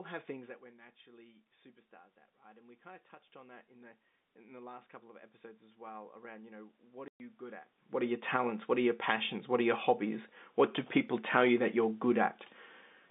have things that we're naturally superstars at, right? And we kind of touched on that in the in the last couple of episodes as well around, you know, what you good at? What are your talents? What are your passions? What are your hobbies? What do people tell you that you're good at?